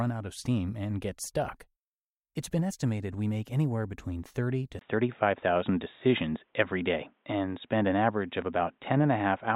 out of steam and get stuck. It's been estimated we make anywhere between 30 to 35,000 decisions every day and spend an average of about 10 and a half